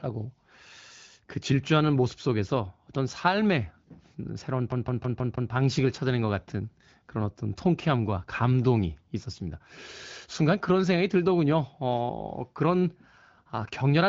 그 질주하는 모습 속에서 어떤 삶의 새로운 방식을 찾아낸 것 같은 그런 어떤 통쾌함과 감동이 있었습니다. 순간 그런 생각이 들더군요. 어, 그런 아, 격렬한